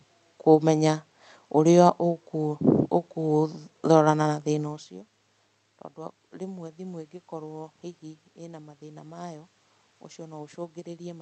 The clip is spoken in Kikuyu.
kũmenya ũrĩa ũkũrorana na thĩna ũcio, tondũ rĩmwe thimũ ĩngĩkorwo hihi ĩna mathĩna mayo, ũcio no ũcũngĩrĩrie